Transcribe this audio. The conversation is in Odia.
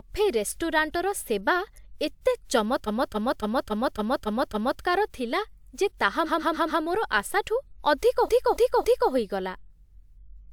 ବଫେ ରେଷ୍ଟୁରାଣ୍ଟର ସେବା ଏତେ ଚମତ୍କାର ଥିଲା ଯେ ତାହା ମୋର ଆଶାଠୁ ଅଧିକ ହୋଇଗଲା!